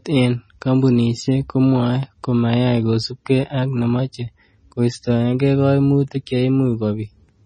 en kompunosiek, komwee komayai kosiibge ak nemoche koistoenge koimutik cheimuch kobit.